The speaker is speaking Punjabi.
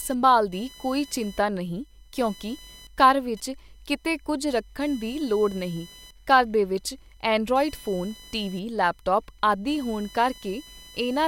ਸੰਭਾਲ ਦੀ ਕੋਈ ਚਿੰਤਾ ਨਹੀਂ ਕਿਉਂਕਿ ਘਰ ਵਿਚ ਕੀਤੇ ਕੁੱਝ ਰੱਖਣ ਦੀ ਲੋੜ ਨਹੀਂ, ਘਰ ਦੇ ਵਿੱਚ android phone, T V, laptop ਆਦਿ ਹੋਣ ਕਰਕੇ ਇਹਨਾਂ